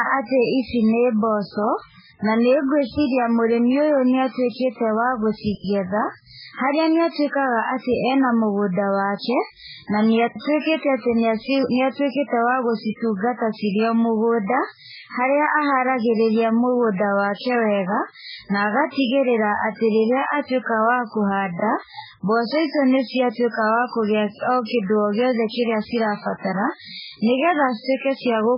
atĩ ici nĩ mboco na nĩ gwĩciria mũrĩmi ũyũ nĩatuĩkĩte wa gũcigetha, harĩa nĩatuĩkaga atĩ arĩ na mũgũnda wake, na nĩ atũikĩte wa gũcitungata cirĩ o mũgũnda, harĩa aharagĩrĩria mũgũnda wake wega, na agatigĩrĩra atĩ rĩrĩa atuĩka wa kũhanda, mboco icio nĩciatuĩka cia kũgĩa o kĩndũ guothe kĩrĩa cirabatara, nĩgetha cituĩke cia